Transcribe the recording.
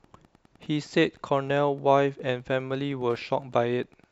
he said Cornell wife and family were shocked by IT